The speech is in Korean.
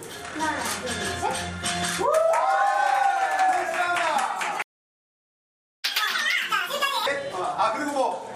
어, 아, 그리고 뭐,